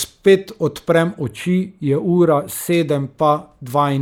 spet odprem oči, je ura sedem pa